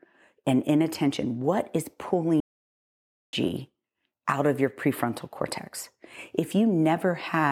and inattention. What is pulling energy out of your prefrontal cortex? If you never had